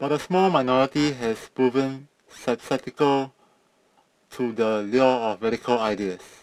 but a small minority have proven susceptible to the lure of radical ideas